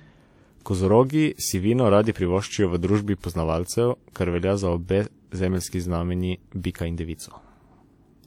Kozorogi si vino radi privoščijo v družbi poznavalcev, kar velja za obe zemeljski znamenji, bika in devico.